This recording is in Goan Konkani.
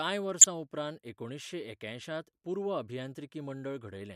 कांय वर्सांउपरांत एकुणीसशें एक्यायशांत, पूर्व अभियांत्रिकी मंडळ घडयलें.